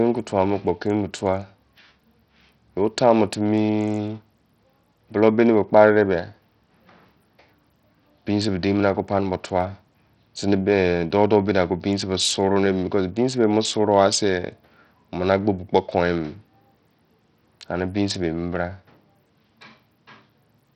kei ke tha kei fua ye-taimo timi bula-bini kpare de he, beans ke dimo pan na tua, zini doh bini beans bo sori beans bo sori sei emem agbu ke kon ene, ene beans ha mi bra